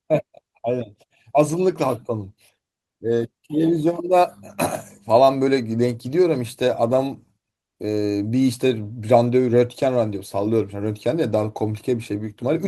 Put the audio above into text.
Aynen. Azınlıkla halktanım. E, televizyonda falan böyle denk gidiyorum işte adam e, bir işte randevu röntgen randevu sallıyorum. Yani röntgen de daha komplike bir şey büyük ihtimalle.